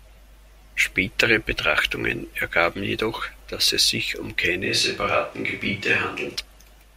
Spätere Betrachtungen ergaben jedoch, dass es sich um keine separaten Gebiete handelt.